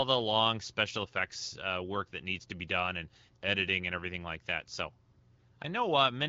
the long special effects uh, work that needs to be done and editing and everything like that. So I know uh, many